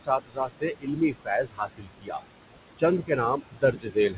اساتذہ سے علمی فیض حاصل کیا۔ چند کے نام درج ذیل ہیں۔